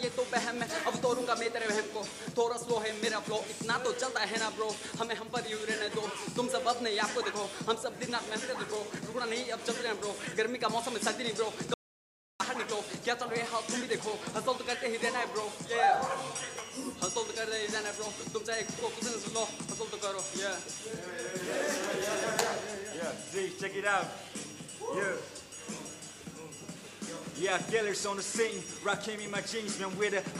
ये तो बहम है अब तोड़ूंगा मैं तेरे वहम को थोड़ा स्लो है मेरा फ्लो इतना तो चलता है ना ब्रो हमें हम पर यू रहने दो तुम सब अपने आप को देखो हम सब दिन रात मेहनत देखो रुकना नहीं अब चल रहे हैं ब्रो गर्मी का मौसम है सर्दी नहीं ब्रो कम बाहर निकलो क्या चल रहा है तुम भी देखो हसल तो करते ही देना है bro verder je zijn even komt eigenlijk in zijn vlog. Wat komt elkaar op? Ja. Ja, check it out. Yeah. Yeah, killers on the scene. Rocking in my jeans, man, we're the